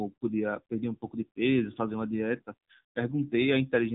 eu podia perder um pouco de peso, fazer uma dieta. Perguntei à inteligência